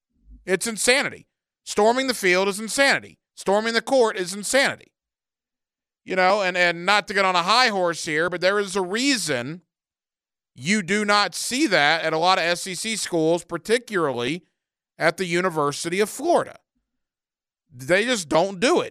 It's insanity. Storming the field is insanity. Storming the court is insanity you know, and, and not to get on a high horse here, but there is a reason you do not see that at a lot of SEC schools, particularly at the University of Florida. They just don't do it.